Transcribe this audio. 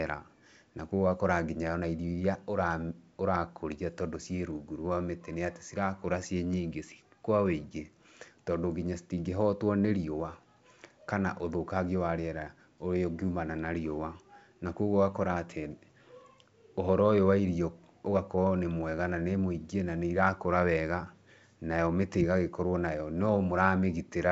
rĩera, na koguo ũgakora nginya ona irio irĩa ũra ũra ũrakũria tondũ ciĩ rungu rwa mĩtĩ nĩ atĩ cirakũra ciĩ nyingĩ, kwa ũingĩ, tondũ nginya citingĩhotwo nĩ riũa kana ũthũkangia wa rĩera ũrĩa ũngiumana na riũa, na koguo ũgakora atĩ ũhoro ũyũ wa irio ũgakorwo nĩ mwega na nĩ mũingĩ na nĩ irakũra wega, nayo mĩtĩ ĩgagĩkorwo nayo no mũramĩgitĩra